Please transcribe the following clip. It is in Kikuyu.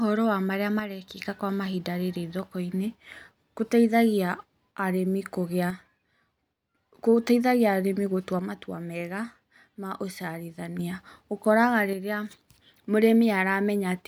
ũhoro wa marĩa marekĩka kwa mahinda rĩrĩ thoko-inĩ, gũtaithagia arĩmi kũgĩa, gũtaithagia arĩmi gũtua matua mega ma ũciarithania. Ũkoraga rĩrĩa mũrĩmi aramenya atĩ